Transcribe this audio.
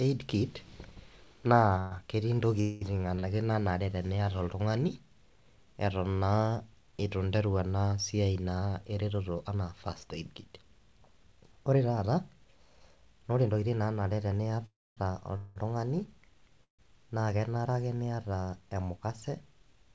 aid kit naa ketii ntokitin anake nanare teniata oltungani eton naa itu ineru naa enasiai ereteto anaa first aid. Ore taata naa ore ntokitin nanare teniata oltungani naa kenare ake niata emukase